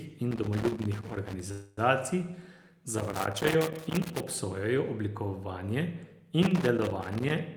in domoljubnih organizacij, zavračajo in obsojajo oblikovanje in delovanje